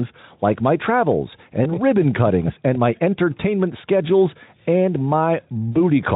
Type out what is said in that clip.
like my travels and ribbon cuttings and my entertainment schedules and my booty